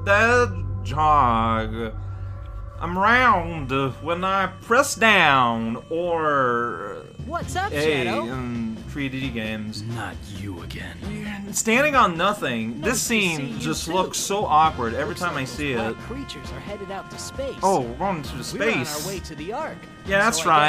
the jog. I'm round when I press down or... What's up, A Shadow? in 3D games. Not you again. Yeah standing on nothing, nice this scene just too. looks so awkward every looks time like I see it. Creatures are headed out to space. Oh, we're going to space. We're on our way to the Ark. Yeah, that's so right.